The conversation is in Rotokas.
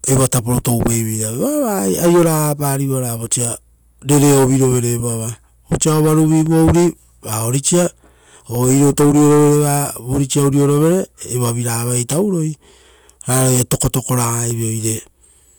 evoa taporo toupaiveira aio ragapa rivora vosa rereoviro vere evoava, vosa ovaru vivu ouri, va orisa, o irouto urio rovere va vorisa uriorovere, evoa viraga vaita ouroi. Rara oira tokotoko ragaive, oira tokotoko ragaive, oire